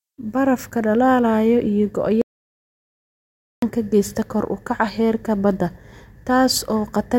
Barafka dhalaalaya iyo go'yaasha ka geysta kor u kaca heerka badda, taas oo khatar